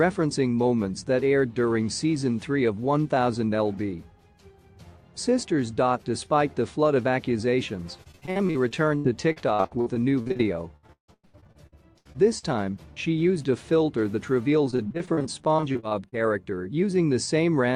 referencing moments that aired during season 3 of 1000 LB Sisters. Despite the flood of accusations, Tammy returned to TikTok with a new video. This time, she used a filter that reveals a different SpongeBob character using the same